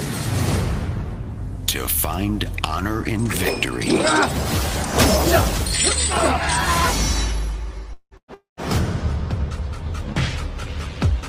to find honor in victory. Ah!